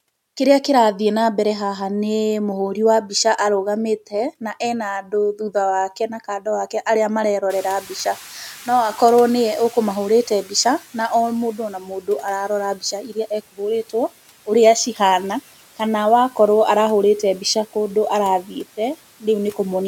Kĩrĩa kĩrathiĩ na mbere haha, nĩ mũhũri wa mbica arũgamĩte na ena andũ thutha wake na kando wake arĩa marerorera mbica. No akorwo nĩwe ekũmahũrĩte mbica na o mũndũ o na mũndũ ararora mbica iria ekũhũrĩtwo ũrĩa cihana kana akorwo arahũrĩte mbica kũndũ arathiĩte rĩu nĩ kũmonia